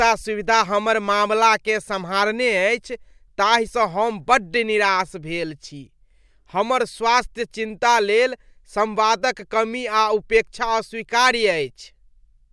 सुविधा हमर मामलाकेँ सम्हारने अछि ताहिसँ हम बड्ड निराश भेल छी अछि। हमर स्वास्थ्यक चिन्ता लेल संवादक कमी आ उपेक्षा अस्वीकार्य अछि।